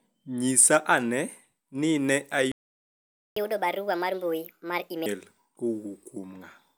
nyisa ane ni ne ayudo barua mar mbui mar email kowuok kuom ng'a